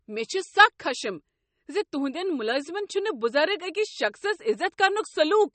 مےٚ چھ سخ خشم زِ تہنٛدین ملازمن چھُنہ بزرگ أکس شخصس عزت کرُنک سلوک۔